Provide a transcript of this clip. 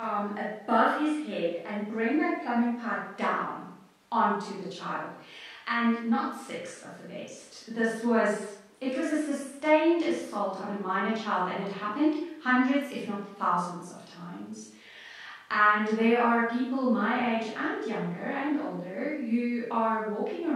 arm above his head, and bring that plumbing pipe down onto the child. And not six of the best. This was it was a sustained assault on a minor child, and it happened hundreds, if not thousands, of times. And there are people my age and younger and older who are walking